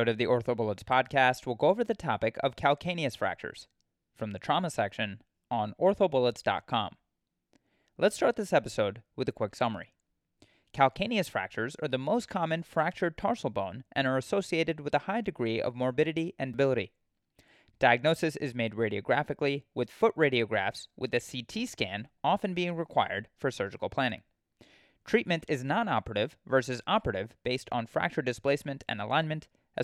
of the OrthoBullets podcast will go over the topic of calcaneus fractures from the trauma section on orthobullets.com. Let's start this episode with a quick summary. Calcaneus fractures are the most common fractured tarsal bone and are associated with a high degree of morbidity and disability. Diagnosis is made radiographically, with foot radiographs, with a CT scan often being required for surgical planning. Treatment is non-operative versus operative based on fracture displacement and alignment,